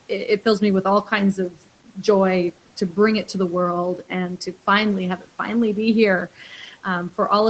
it fills me with all kinds of joy to bring it to the world and to finally have it finally be here um, for all